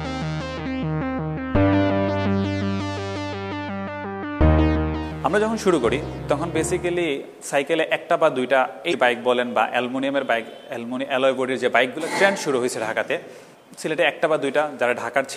শুরু করি তখন বেসিক্যালি সাইকেলে একটা বা দুইটা বাইক বলেন বা অ্যালমোনিয়ামের বাইক অ্যালমোনি অ্যালয় বডির যে বাইকগুলো ট্রেন্ড শুরু হয়েছে ঢাকাতে সিলেটে একটা বা দুইটা যারা ঢাকার